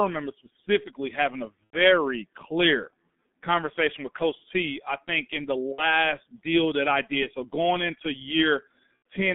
remember specifically having a very clear conversation with Coach T, I think in the last deal that I did, so going into year 10